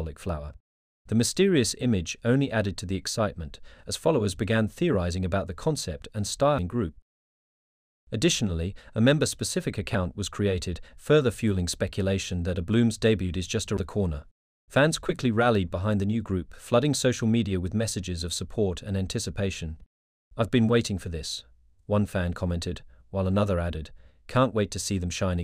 flower. The mysterious image only added to the excitement as followers began theorizing about the concept and style group. Additionally, a member-specific account was created, further fueling speculation that a Bloom's debut is just the corner. Fans quickly rallied behind the new group, flooding social media with messages of support and anticipation. I've been waiting for this, one fan commented, while another added, can't wait to see them shine